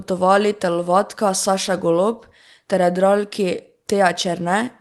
odpotovali telovadka Saša Golob ter jadralki Teja Černe